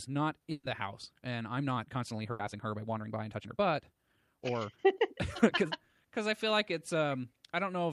not in the house, and I'm not constantly harassing her by wandering by and touching her butt, or because because I feel like it's um I don't know